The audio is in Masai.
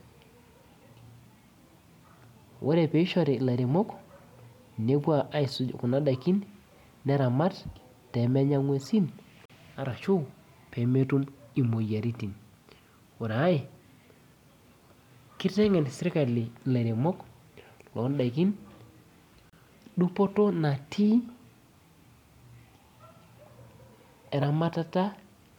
ore peishori ilairemok nepuo aisuj kuna daikin neramat pemenya ing'uesin arashu pemetum imoyiaritin ore ae kiteng'en sirkali ilairemok londaikin dupoto natii eramatata